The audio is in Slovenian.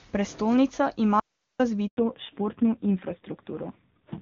Prestolnica ima razvito športno infrastrukturo.